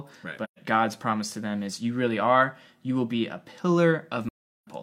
Right. But God's promise to them is, you really are. You will be a pillar of temple.